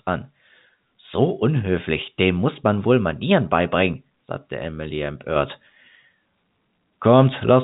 an. So unhöflich, dem muss man wohl Manieren beibringen, sagte Emily empört. Kommt, lasst